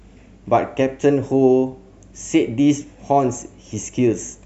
but Captain Ho said these hones his skills